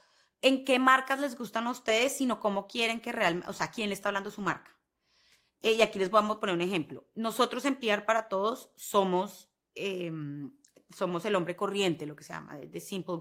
en qué marcas les gustan a ustedes, sino cómo quieren que realmente, o sea, quién le está hablando su marca. Eh, y aquí les vamos a poner un ejemplo. Nosotros en Piar para Todos somos, em, somos el hombre corriente, lo que se llama, The Simple